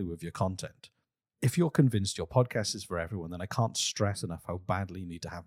of your content? If you're convinced your podcast is for everyone, then I can't stress enough how badly you need to have